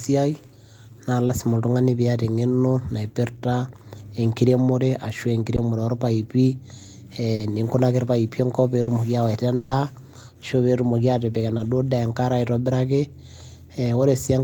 siai naa lasima oltungani pee iyata engeno naipirta, enkiremore, ashu enkiremore orpaipi.ee eninkunaki irpaipi enkop pee etumoki awaita edaa, ashu pee etumoki aatipik enaduo daa enkare .ore sii